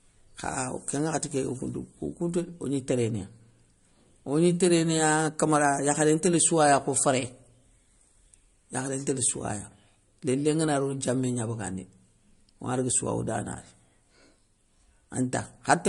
Kha kén ŋwakhati ké okou nte okounte, ogni téréna, ogni térénéya camara, yakharé ntél souwaya kho fré, yakharé ntél souwaya, lélé ngana ri, one diamé gna bagandini, ona daga souwa oda na ri. Anta khade